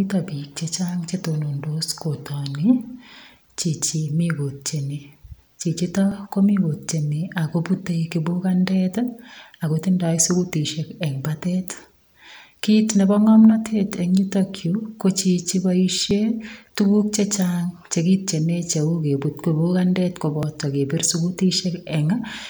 biik che chang che tonondos kotoni chichi mi kotieni. Chichito komi kotieni agobute kibugandet ago tindoi isugutisiek eng batet. Kit nebo ngomnotet en yutok yu, ko chichi koboisien tuguk che chang che kitienen cheu keput kipugandet koboto kepir sugutisiek eng